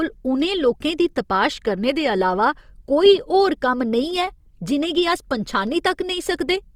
कोल उ'नें लोकें दी तपाश करने दे अलावा कोई होर कम्म नेईं ऐ जि'नें गी अस पन्छानी तक नेईं सकदे?